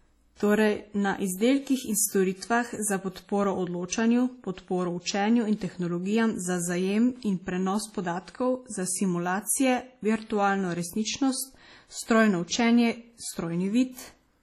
Torej na izdelkih in storitvah za podporo odločanju, podporo učenju in tehnologijam za zajem in prenos podatkov, za simulacije, virtualno resničnost, strojno učenje, strojni vid ...